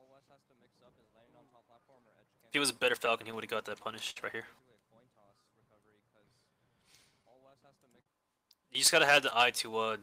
West has to mix up is landing on top platform or edge. If he was a better Falcon, he would have got that punish right here. You just gotta have the eye to uh,